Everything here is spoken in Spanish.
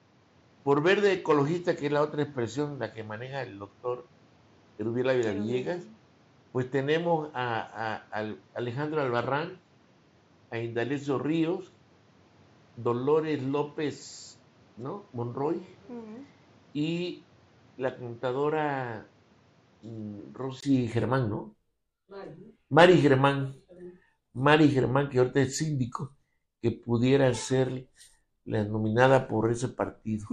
Por verde ecologista, que es la otra expresión, la que maneja el doctor Eduviela Villegas, pues tenemos a, Alejandro Albarrán, a Indalecio Ríos, Dolores López, ¿no? Monroy y la contadora mm, Rosy Germán, ¿no? Mari Germán, Mari Germán, que ahorita es síndico, que pudiera ser la nominada por ese partido.